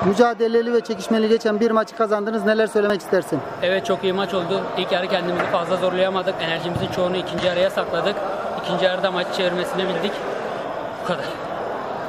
mücadeleli ve çekişmeli geçen bir maçı kazandınız. Neler söylemek istersin? Evet, çok iyi maç oldu. İlk yarı kendimizi fazla zorlayamadık. Enerjimizin çoğunu ikinci araya sakladık. İkinci yarıda maç çevirmesini bildik. Bu kadar.